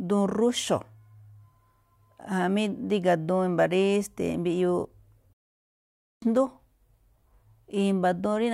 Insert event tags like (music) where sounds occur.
duun rúxo̱, (noise) jamí ríga i̱mba̱ duun rí mbiꞌyuu, xndú, i̱mba̱ duun rí